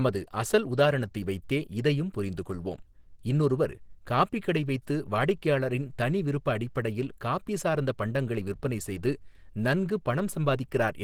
நமது அசல் உதாரணத்தை வைத்தே இதையும் புரிந்துகொள்வோம், இன்னொருவர் காபிக் கடை வைத்து வாடிக்கையாளரின் தனிவிருப்ப அடிப்படையில் காபி சார்ந்த பண்டங்களை விற்பனைசெய்து நன்கு பணம் சம்பாதிக்கிறார்